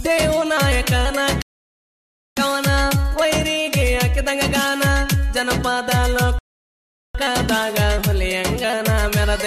ಮೆರೆದಂಗ ಗಾನ ಜನಪದ ಲೋಕದಾಗ ಹುಲಿಯಂಗನ ಮೆರದೇನ